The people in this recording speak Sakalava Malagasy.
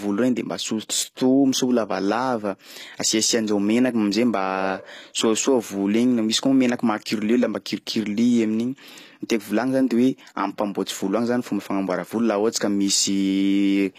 volo regny de mba sotosotomy soa lavalava, asiasiandreo menaka am'zay mba soasoa volo igny; misy koa moa menaka maha curly la mba curcurly i amin'igny, ny tiako volagny zany de hoe am'mpamboatsy volo agny zany fomba fagnamboara volo laha ohatsy ka misy